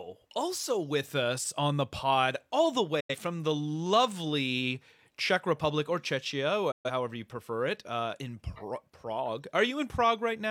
also with us on the pod, all the way from the lovely Czech Republic or Czechia, however you prefer it, uh, in Prague. Are you in Prague right now,